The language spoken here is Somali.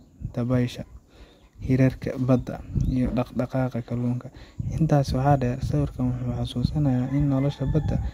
dabaysha, hirarka badda, iyo dhaq dhaqaaqa kalluunka. Intaas waxaa dheer, sawirkan wuxuu xasuusin in nolosha badda